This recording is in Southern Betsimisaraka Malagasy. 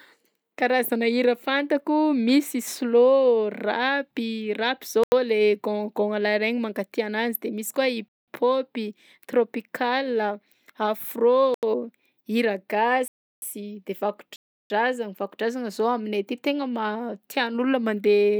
Karazana hira fantako: misy slow, rapy, rapy ao le gaognagaogna lahy regny mankatia anazy misy koa hip-hop, tropical, afro, hira gasy de vakodrazagna, vakodrazagna zao aminay aty tena ma- tian'olona mandeha